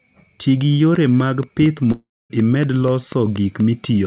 Ti gi yore mag pith imed loso gik mitiyogo.